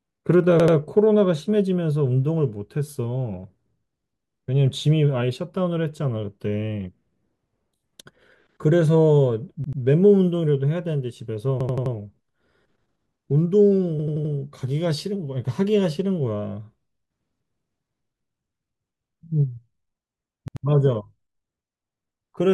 그러다 코로나가 심해지면서 운동을 못 했어. 왜냐면 짐이 아예 셧다운을 했잖아, 그때. 그래서 맨몸 운동이라도 해야 되는데 집에서 운동 가기가 싫은 거야. 그러니까 하기가 싫은 거야. 음. 맞아. 그래서